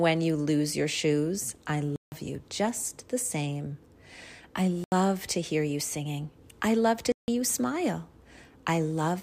when you lose your shoes, I love you just the same. I love to hear you singing. I love to you smile. I love